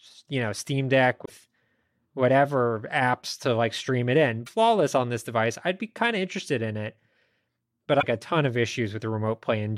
you know, Steam Deck with whatever apps to like stream it in. flawless on this device, I'd be kind of interested in it. But like a ton of issues with the remote play in